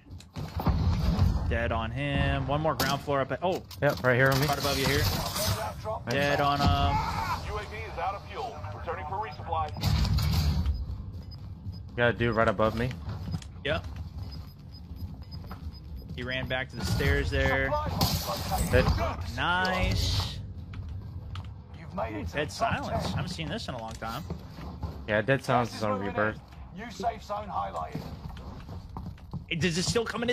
Dead on him. One more ground floor up. At, oh. Yep, right here on me. Right above you here. Dead on him. Uh, UAV is out of fuel. Returning for resupply. Got a dude right above me. Yep. He ran back to the stairs there. Nice. You've made it Dead Silence. I haven't seen this in a long time. Yeah, Dead Silence is on Rebirth. New safe zone highlighted. does it still coming